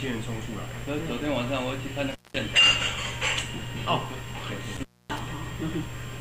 轻人冲出来了。昨天晚上我去看那现场，哦，很哈，